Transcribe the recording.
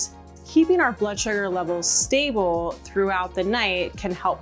keeping our blood sugar levels stable throughout the night can help